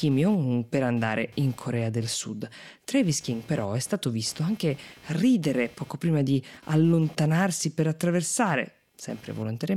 Kim Jong-un per andare in Corea del Sud. Travis King però è stato visto anche ridere poco prima di allontanarsi per attraversare sempre volontariamente